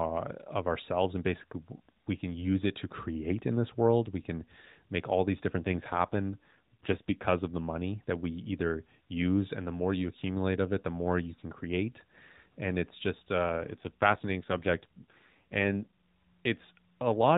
uh, of ourselves and basically we can use it to create in this world. We can make all these different things happen just because of the money that we either use and the more you accumulate of it the more you can create and it's just uh, it's a fascinating subject and it's a lot